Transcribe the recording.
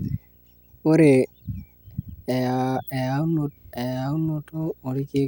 Ore eyaunoto orkiek